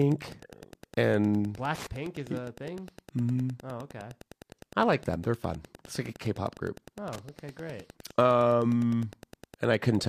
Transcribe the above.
and Blackpink is a thing. Mm-hmm. Oh, okay. I like them. They're fun. It's like a K-pop group. Oh, okay, great. Um, and I couldn't tell